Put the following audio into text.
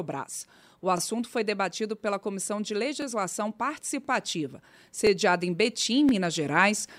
O assunto foi debatido pela Comissão de Legislação Participativa. Sediada em Betim, Minas Gerais,